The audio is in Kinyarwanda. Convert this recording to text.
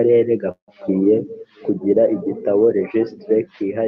Akarere gakwiye kugira igitabo registre kihariye